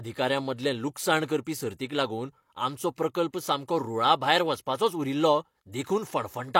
अधिकाऱ्यांमदले लुकसाण करपी सर्तीक लागून आमचो प्रकल्प सामको रूळाभायर वचपाचोच उरील्लो देखून फणफणटां